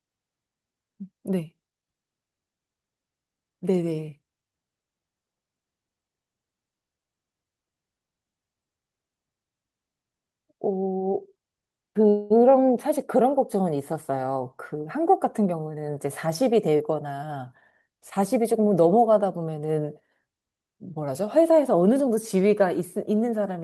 네. 네네. 오, 그런, 사실 그런 걱정은 있었어요. 그, 한국 같은 경우는 이제 40이 되거나 40이 조금 넘어가다 보면은, 뭐라죠? 회사에서 어느 정도 지위가 있, 있는